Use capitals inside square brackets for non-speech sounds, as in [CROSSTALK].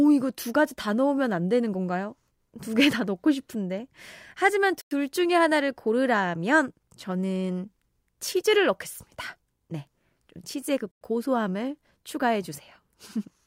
오, 이거 두 가지 다 넣으면 안 되는 건가요? 두 개 다 넣고 싶은데. 하지만 둘 중에 하나를 고르라면 저는 치즈를 넣겠습니다. 네. 좀 치즈의 그 고소함을 추가해 주세요. [LAUGHS]